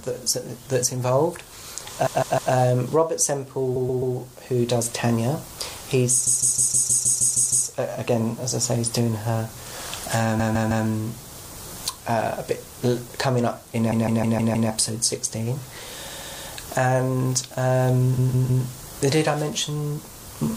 that's, that's involved. Um, Robert Semple, who does Tanya, he's uh, again as I say, he's doing her um, uh, a bit coming up in episode sixteen. And um, did I mention